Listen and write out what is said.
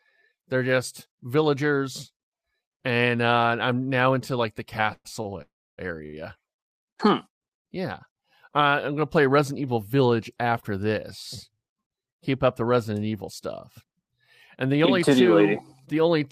They're just villagers. And uh, I'm now into like the castle area. Hmm. Yeah. Uh, I'm going to play Resident Evil Village after this. Keep up the Resident Evil stuff. And the only two the only